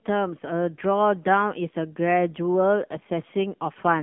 terms a drawdown is a gradual accessing of funds